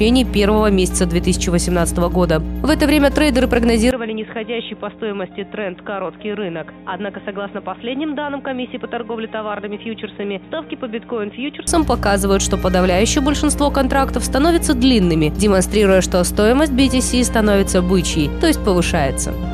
первого месяца 2018 года. В это время трейдеры прогнозировали нисходящий по стоимости тренд короткий рынок. Однако, согласно последним данным комиссии по торговле товарными фьючерсами, ставки по биткоин-фьючерсам показывают, что подавляющее большинство контрактов становятся длинными, демонстрируя, что стоимость BTC становится бычьей, то есть повышает. Davidson.